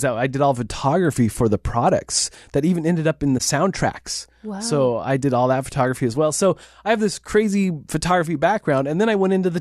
that I did all photography for the products that even ended up in the soundtracks. Wow. So I did all that photography as well. So I have this crazy photography background. And then I went into the